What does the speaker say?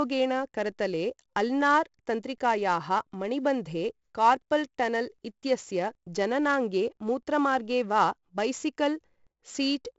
करतले अल्नार् तंत्रिकायाः, मणिबन्धे कार्पल् टनल् इत्यस्य, जननाङ्गे मूत्रमार्गे वा बैसिकल् सीट्